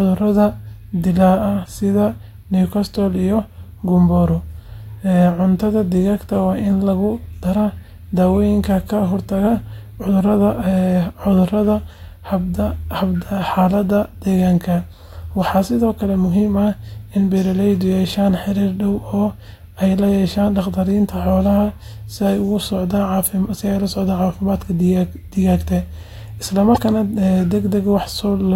cudurrada dillaaca sida Newcastle iyo Gumboro. Cuntada digaaga waa in lagu daraa daawooyinka ka hortaga cudurrada hadba xaaladda deegaanka. Waxaa sidoo kale muhiim ah in beeraleydu yeeshaan xiriir dhow oo ay la yeeshaan dhakhaatiirta xoolaha si ay ula socdaan caafimaadka digaagga, isla markaana degdeg wax